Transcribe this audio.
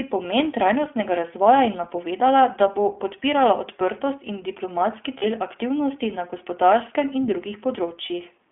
pomen trajnostnega razvoja in napovedala, da bo podpirala odprtost in diplomatski del aktivnosti na gospodarskem in drugih področjih.